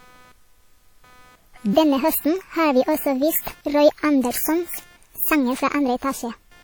Denne høsten har vi også vist Roy Anderssons "Sanger fra andre etasje".